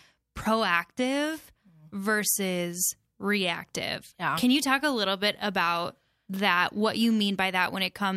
proactive mm-hmm. versus reactive. Yeah. Can you talk a little bit about that what you mean by that when it comes